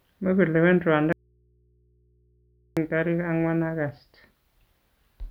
Mukulewen Rwanda tarik ang'wan August.